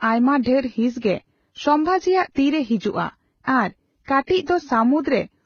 ᱟᱭᱢᱟ ᱰᱷᱮᱨ ᱦᱤᱸᱥᱜᱮ ᱥᱚᱢᱵᱷᱟᱡᱤᱭᱟᱜ ᱛᱤᱨᱮ ᱦᱤᱡᱩᱜᱼᱟ ᱟᱨ ᱠᱟᱴᱤᱪ ᱫᱚ ᱥᱟᱹᱢᱩᱫᱽᱨᱮ